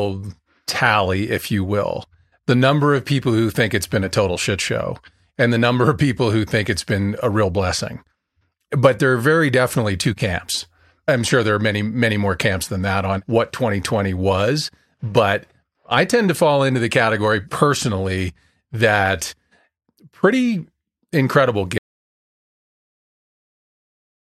tally, if you will. The number of people who think it's been a total shit show and the number of people who think it's been a real blessing. But there are very definitely two camps. I'm sure there are many, many more camps than that on what 2020 was. But I tend to fall into the category personally that pretty incredible gift